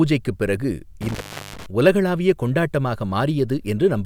பூஜைக்குப் பிறகு, உலகளாவிய கொண்டாட்டமாக மாறியது என்று